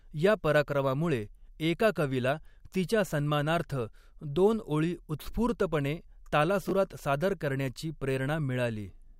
या पराक्रमामुळे एका कवीला तिच्या सन्मानार्थ दोन ओळी उत्स्फूर्तपणे तालासुरात सादर करण्याची प्रेरणा मिळाली.